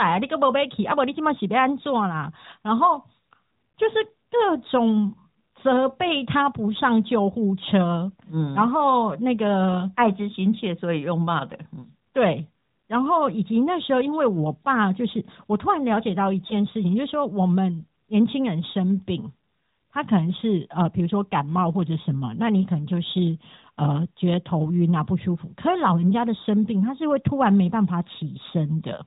来，你个无欲要去，啊，无你即满是要安怎啦。然后就是各种责备他不上救护车，嗯，然后那个爱之心切，所以用骂的，嗯，对。然后，以及那时候，因为我爸就是我突然了解到一件事情，就是说我们年轻人生病，他可能是呃，比如说感冒或者什么，那你可能就是呃，觉得头晕啊不舒服。可是老人家的生病，他是会突然没办法起身的，